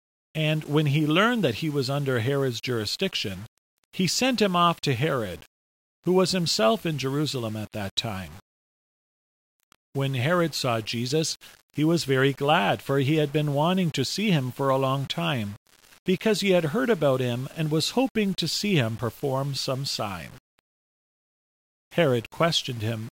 And when he learned that he was under Herod's jurisdiction, he sent him off to Herod who was himself in Jerusalem at that time. When Herod saw Jesus, he was very glad, for he had been wanting to see him for a long time, because he had heard about him and was hoping to see him perform some sign. Herod questioned him